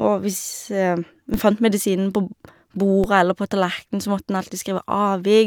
Og hvis vi fant medisinen på b bordet eller på tallerkenen, så måtte en alltid skrive avvik,